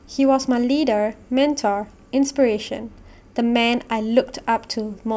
he was my leader mentor inspiration the man I looked up to